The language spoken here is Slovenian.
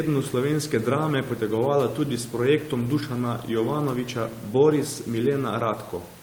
Tednu slovenske drame potegovala tudi s projektom Dušana Jovanovića Boris, Milena, Radko.